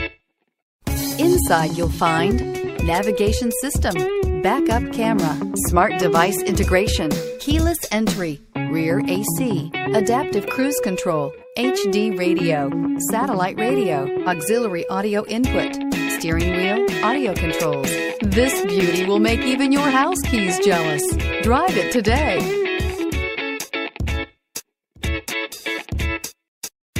side, you'll find navigation system, backup camera, smart device integration, keyless entry, rear AC, adaptive cruise control, HD radio, satellite radio, auxiliary audio input, steering wheel, audio controls. This beauty will make even your house keys jealous. Drive it today.